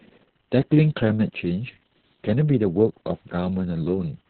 tackling climate change cannot be the work of government alone